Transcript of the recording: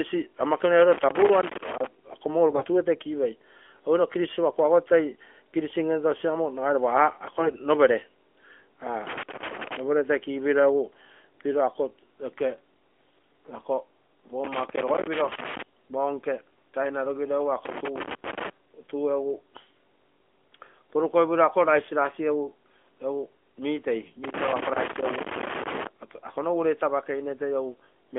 kics ama ekenua eruro taa full one, ako muo lopa turugetoi kigipei. Ogino kisi lopa kuago toi kissing etosi amo nagai lopa half, akoi nopere aa nopere toi kigipiro egu piro ako oke pogomma oke logoipiro moke tainai logiro egu ako tuu egu poru koipiro ako uu rice rasige, egu mitei, mitegu ako nogu ureitaapakeine toi egu